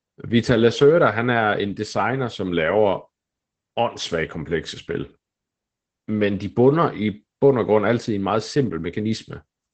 Vital Lasøder, han er en designer, som laver åndssvagt komplekse spil. Men de bunder i bund og grund altid i en meget simpel mekanisme.